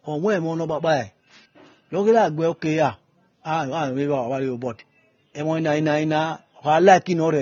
omoumo nokpa kpai rukheraghe okha hamoimera kpapari but emonina nina nina okhalike nor